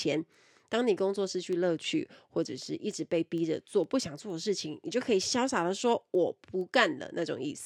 钱。当你工作失去乐趣，或者是一直被逼着做不想做的事情，你就可以潇洒的说“我不干了”那种意